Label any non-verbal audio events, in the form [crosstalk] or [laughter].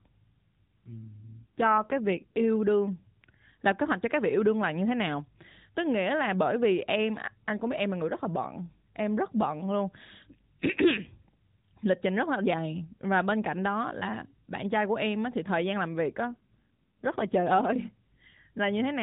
cho cái việc yêu đương lập kế hoạch cho cái việc yêu đương là như thế nào tức nghĩa là bởi vì em anh cũng biết em là người rất là bận em rất bận luôn lịch trình rất là dài và bên cạnh đó là bạn trai của em á, thì thời gian làm việc á rất là trời ơi [laughs] là như thế